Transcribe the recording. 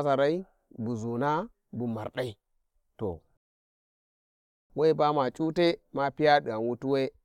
masarai bu zuuna, bu maradai, to we ba ma c'u te ma piya dighan wuti we